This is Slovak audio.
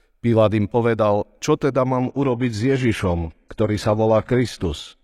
Pilát im povedal, čo teda mám urobiť s Ježišom, ktorý sa volá Kristus.